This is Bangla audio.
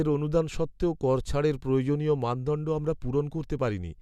অনুদান সত্ত্বেও কর ছাড়ের প্রয়োজনীয় মানদণ্ড আমরা পূরণ করতে পারিনি।